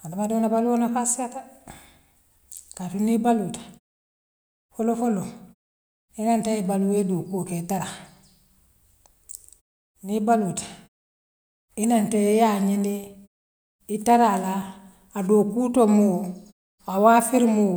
adama diŋoo la baluo nafaa siyaata de kaatu i baluoti folo foloo iňonta ye baluu yee doko kee aye tariya niŋ i baluu ta ina ntee yee ňiniŋ i taraala a dookutoo muŋ a waafir muŋ